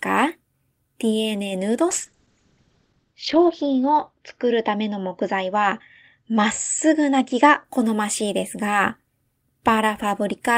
か ?tiene nudos? 商品を作るための木材は、まっすぐな木が好ましいですが、para fabricar